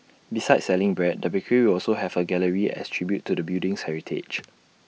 besides selling bread the bakery will also have A gallery as A tribute to the building's heritage